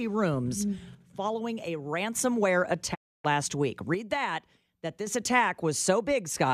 rooms mm. following a ransomware attack last week. Read that, that this attack was so big, Scott,